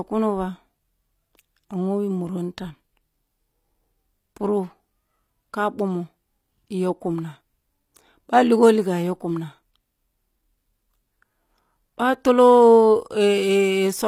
yagh kuno ba a mwe muri ntan puro ka bomoh ya kumna bwa a ligo ligo ya kumna boh a tolloh